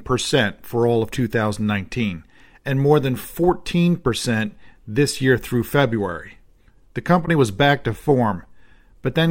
11% for all of 2019 and more than 14% this year through February. The company was back to form but then